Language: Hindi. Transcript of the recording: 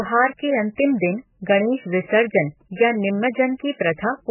त्योहार के अंतिम दिन गणेश विसर्जन या निमज्जन की प्रथा